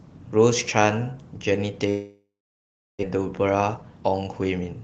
Rose Chan Jannie Tay and Deborah Ong Hui Min